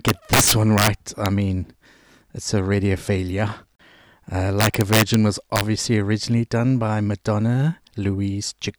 get this one right, I mean, it's already a failure. Uh, like a Virgin was obviously originally done by Madonna Louise